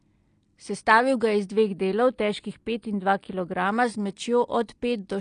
Sestavil ga je iz dveh delov, težkih pet in dva kilograma, z močjo od pet do